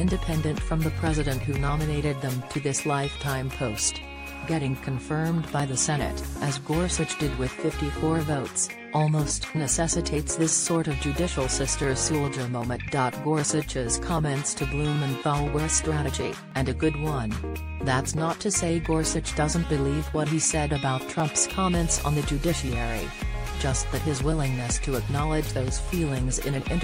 independent from the president who nominated them to this lifetime post. Getting confirmed by the Senate, as Gorsuch did with 54 votes, almost necessitates this sort of judicial Sister Souljah moment. Gorsuch's comments to Blumenthal were strategy, and a good one. That's not to say Gorsuch doesn't believe what he said about Trump's comments on the judiciary just that his willingness to acknowledge those feelings in an